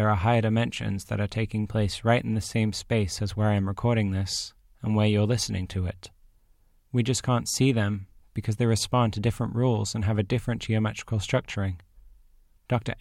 there are higher dimensions that are taking place right in the same space as where I am recording this and where you're listening to it. We just can't see them because they respond to different rules and have a different geometrical structuring. Dr.